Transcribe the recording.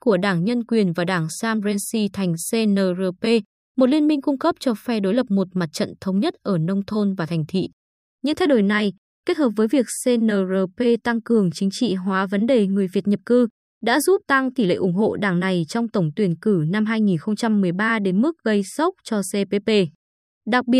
của Đảng Nhân quyền và Đảng Sam Rensi thành CNRP, một liên minh cung cấp cho phe đối lập một mặt trận thống nhất ở nông thôn và thành thị. Những thay đổi này kết hợp với việc CNRP tăng cường chính trị hóa vấn đề người Việt nhập cư, đã giúp tăng tỷ lệ ủng hộ đảng này trong tổng tuyển cử năm 2013 đến mức gây sốc cho CPP. Đặc biệt,